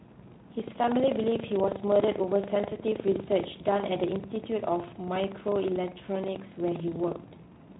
his family believe he was murdered over sensitive research done at the Institute of Microelectronics where he worked